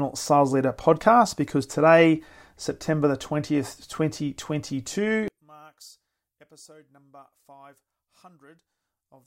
Sales Leader podcast because today September the 20th, 2022 marks episode number 500 of